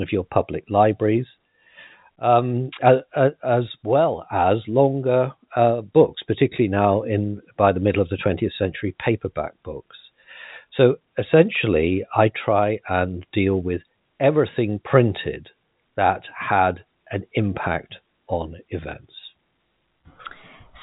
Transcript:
of your public libraries, um, as well as longer uh, books, particularly now in by the middle of the 20th century, paperback books. So essentially, I try and deal with everything printed that had an impact on events. So